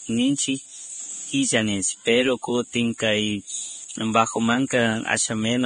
ninchik, quilla ninchi pero kutin kay bajo manka asha menos